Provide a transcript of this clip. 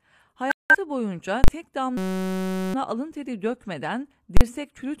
Hayatı boyunca tek damla alın teri dökmeden, dirsek